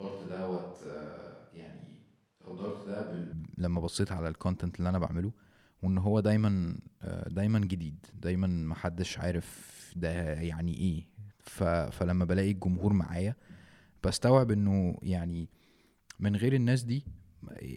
قدرت دوت آه، يعني قدرت ده بال... لما بصيت على الكونتنت اللي انا بعمله وان هو دايما دايما جديد دايما محدش عارف ده يعني ايه ف... فلما بلاقي الجمهور معايا بستوعب انه يعني من غير الناس دي